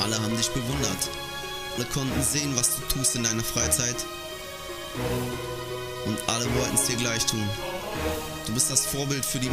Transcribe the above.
Alle haben dich bewundert. Alle konnten sehen, was du tust in deiner Freizeit. Und alle wollten es dir gleich tun. Du bist das Vorbild für die